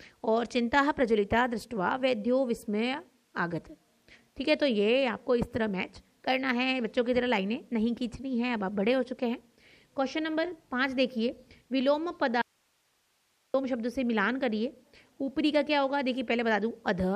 और चिंता प्रज्वलिता दृष्टवा वैद्यो विस्मय आगत ठीक है तो ये आपको इस तरह मैच करना है बच्चों की तरह लाइनें नहीं खींचनी है अब आप बड़े हो चुके हैं क्वेश्चन नंबर पाँच देखिए विलोम पदानी विलोम शब्द से मिलान करिए ऊपरी का क्या होगा देखिए पहले बता दूँ अध